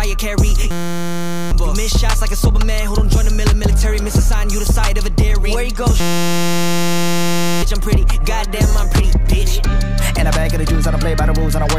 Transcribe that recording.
Carey. symbol. You miss shots like a sober man who don't join the Miss a sign, you the side of a dairy. Where you go, shit bitch, I'm pretty. Goddamn, I'm pretty, bitch. In the back of the juice, I don't play by the rules, I don't